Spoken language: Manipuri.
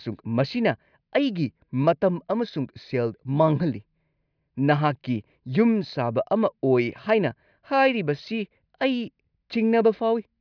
ꯑꯃꯁꯨꯡ ꯃꯁꯤꯅ ꯑꯩꯒꯤ ꯃꯇꯝ ꯑꯃꯁꯨꯡ ꯁꯦꯜ ꯃꯥꯡꯍꯜꯂꯤ; ꯅꯍꯥꯛꯀꯤ ꯌꯨꯝꯁꯥꯕ ꯑꯃ ꯑꯣꯏ ꯍꯥꯏꯅ ꯍꯥꯏꯔꯤꯕꯁꯤ ꯑꯩ ꯆꯤꯡꯅꯕ ꯐꯥꯎꯏ꯫